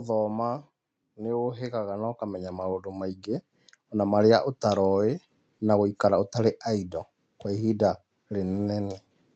ũgũthoma, niũhigaga na ũkamenya maũndũ maingúĩ ona marĩa utaroĩ, na gũikara ũtarĩ idle kwa ihinda rĩnene.